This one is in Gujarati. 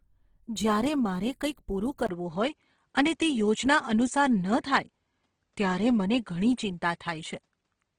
જ્યારે મારે કંઈક પૂરું કરવું હોય અને તે યોજના અનુસાર ન થાય, ત્યારે મને ઘણી ચિંતા થાય છે.